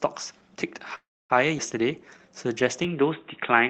stocks ticked higher yesterday suggesting those declines have run